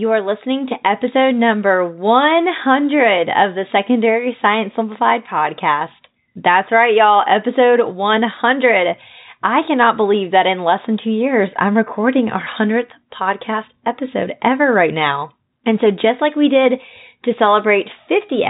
You are listening to episode number 100 of the Secondary Science Simplified podcast. That's right, y'all. Episode 100. I cannot believe that in less than two years, I'm recording our 100th podcast episode ever right now. And so just like we did to celebrate 50